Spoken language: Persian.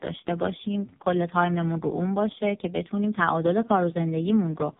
داشته باشیم کل تایممون رو اون باشه که بتونیم تعادل کار و زندگیمون رو